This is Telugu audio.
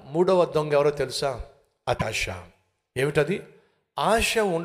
మూడవ దొంగ ఎవరో తెలుసా అత్యాశ ఏమిటది ఆశ